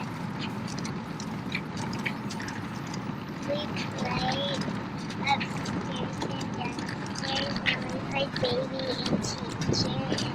We played upstairs and downstairs and we played baby and teacher